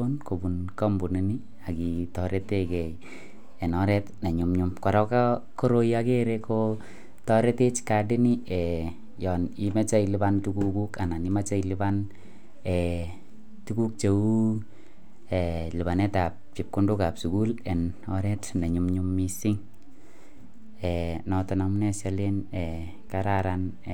loan kobun kambuni ni ketaretengei en oret nenyumnyum kora ko koroi agere kotaretech kadi Ni yanimache iluban tuguk anan imache iluban tuguk cheu lubanet ab chepkondok ab sukul en oret nenyumnyum mising noton amune salenen kararan